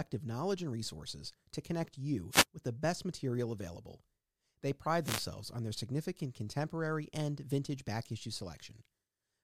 collective knowledge and resources to connect you with the best material available. They pride themselves on their significant contemporary and vintage back issue selection.